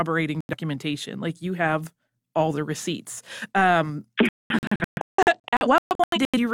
corroborating documentation. Like you have all the receipts. Um, at what point did you